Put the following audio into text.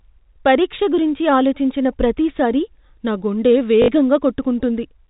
పరీక్ష గురించి ఆలోచించిన ప్రతిసారీ నా గుండె వేగంగా కొట్టుకుంటుంది.